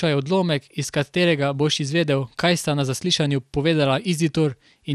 odlomek, iz katerega boš izvedel, kaj sta na zaslišanju povedala Izidor in